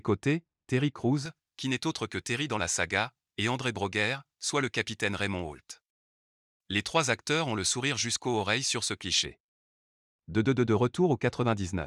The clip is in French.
côtés, Terry Cruz, qui n'est autre que Terry dans la saga, et André Broguer, soit le capitaine Raymond Holt. Les trois acteurs ont le sourire jusqu'aux oreilles sur ce cliché de de, de retour au 99.